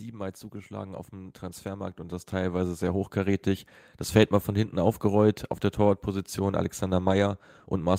siebenmal zugeschlagen auf dem Transfermarkt und das teilweise sehr hochkarätig. Das Feld mal von hinten aufgerollt, auf der Torwartposition Alexander Meyer und Marcel